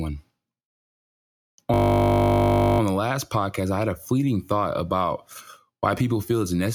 one. On the last podcast, I had a fleeting thought about why people feel it's